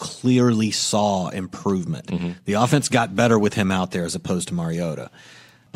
clearly saw improvement. Mm-hmm. The offense got better with him out there as opposed to Mariota.